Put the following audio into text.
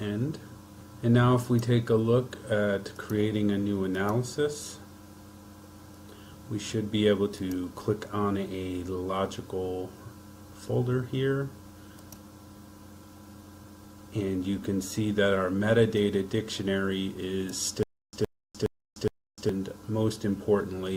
end. And now if we take a look at creating a new analysis, we should be able to click on a logical folder here. And you can see that our metadata dictionary is still And most importantly,